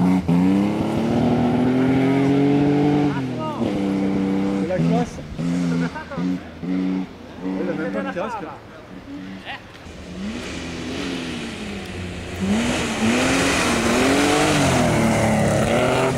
C'est la classe. Il n'a même pas de casque.